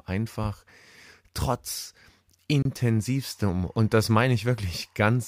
einfach trotz intensivstem, und das meine ich wirklich ganz,